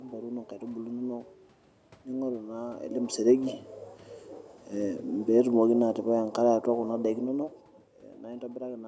nkaitubulu inonok ning'oru naa ele museregi pee etumoki naa atipika enkare kuna daiki inonok naa intobiraki